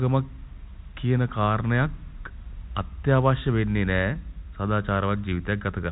ආගමක් කියන කාරණයක් අත්‍යාවශ්‍ය වෙන්නේ නෑ.. සදාචාරවත් ජීවිතයක් ගත